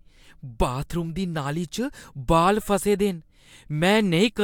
Bathroom दी नाली च बाल फसे दे न। में नेईं